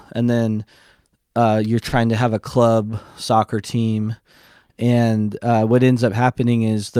and then uh, you're trying to have a club soccer team. And uh, what ends up happening is the